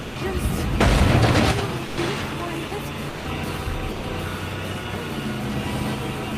just...